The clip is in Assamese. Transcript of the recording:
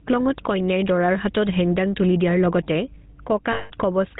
চকলঙত কন্যাই দৰাৰ হাতত হেংদান তুলি দিয়াৰ লগতে কঁকালত কৱচ